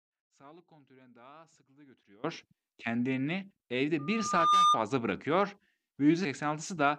götürüyor, kendilerini evde bir saatten fazla bırakıyor ve %86'sı da